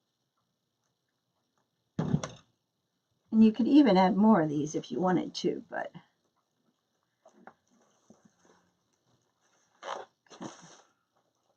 And you could even add more of these if you wanted to, but. Okay.